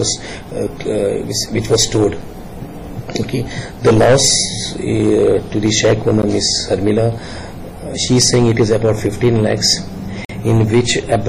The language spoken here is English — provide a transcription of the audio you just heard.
was uh, uh which was stored okay the loss uh, to the share owner miss Harmila uh, she is saying it is about 15 lakhs in which